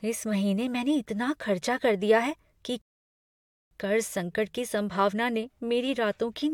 इस महीने मैंने इतना खर्चा कर दिया है कि क़र्ज़ संकट की सम्भावना ने मेरी रातों की